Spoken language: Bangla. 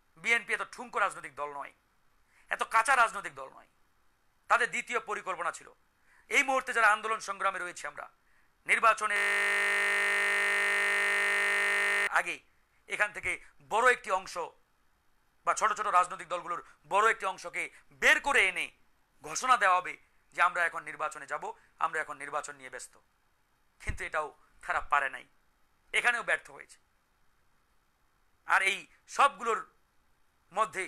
বিএনপি এত ঠুঙ্কো রাজনৈতিক দল নয় এত কাঁচা রাজনৈতিক দল নয় তাদের দ্বিতীয় পরিকল্পনা ছিল এই মুহূর্তে যারা আন্দোলন সংগ্রামে রয়েছে আমরা নির্বাচনের আগে এখান থেকে বড় একটি অংশ বা ছোট ছোট রাজনৈতিক দলগুলোর বড় একটি অংশকে বের করে এনে ঘোষণা দেওয়া হবে যে আমরা এখন নির্বাচনে যাব আমরা এখন নির্বাচন নিয়ে ব্যস্ত কিন্তু এটাও তারা পারে নাই এখানেও ব্যর্থ হয়েছে আর এই সবগুলোর মধ্যে